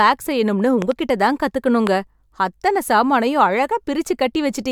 back செய்யணும்னு உங்ககிட்டதான் கத்துக்கணும்ங்க... அத்தன சாமானயும் அழகா பிரிச்சி கட்டி